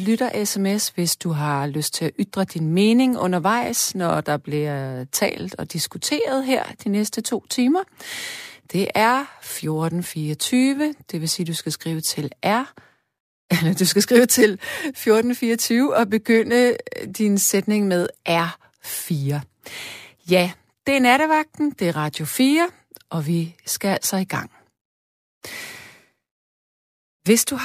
lytter-sms, hvis du har lyst til at ytre din mening undervejs, når der bliver talt og diskuteret her de næste to timer. Det er 1424, det vil sige, du skal skrive til R, eller du skal skrive til 1424 og begynde din sætning med R4. Ja, det er nattevagten, det er Radio 4, og vi skal altså i gang. Hvis du